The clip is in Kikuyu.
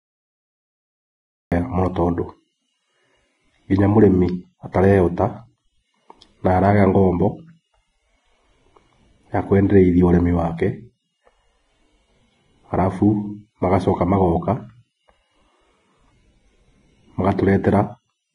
wega mũno tondũ, nginya mũrĩmi ũtarehota na araga ngombo yakwendereithia ũrĩmi wake. Arabu magacoka magoka magatũretera